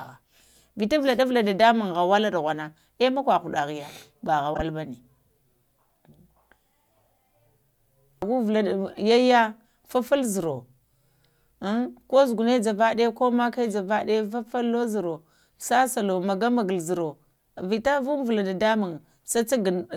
vita vəlaɗuvula dadamuŋ ghawa ɗughana əe makwo huɗaghəyə ba ghawala bana vula dadamuŋ yayə fafal zuro əm ko zuguŋnə javaɗə ko makwə jəvaɗə fa falo zhuro sasalo magamaga zuro vita vuŋvula dadamuŋ tsa ba